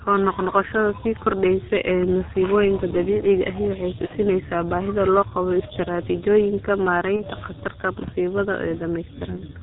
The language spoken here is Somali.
Soo noqnoqoshada sii kordheysa ee masiibooyinka dabiiciga ahi waxay tusinaysaa baahida loo qabo istaraatiijiyooyin maaraynta khatarta musiibada oo dhamaystiran.